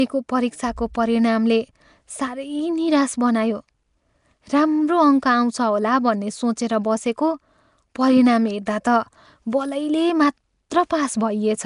परीक्षाको परिणामले साह्रै निराश बनायो। राम्रो अङ्क आउँछ होला भन्ने सोचेर बसेको, परिणाम हेर्दा त बलैले मात्र पास भइएछ।